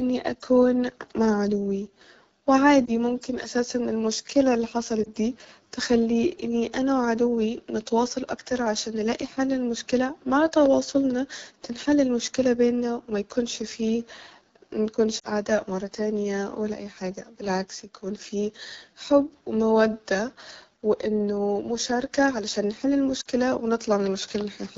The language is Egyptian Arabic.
اني اكون مع عدوي وعادي ممكن اساسا المشلكة اللي حصلت دي تخلي اني انا وعدوي نتواصل اكتر عشان نلاقي حل للمشكلة ، مع تواصلنا تنحل المشكلة بينا وميكونش في ، منكونش اعداء مرة تانية ولا اي حاجة، بالعكس يكون في حب ومودة وانه مشاركة عشان نحل المشكلة ونطلع م المشكلة اللي احنا